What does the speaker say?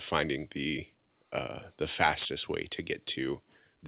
finding the uh, the fastest way to get to the